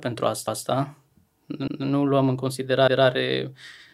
pentru asta, nu luăm în considerare